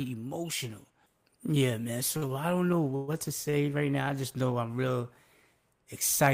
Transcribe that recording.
emotional. Yeah, man. So I don't know what to say right now. I just know I'm real excited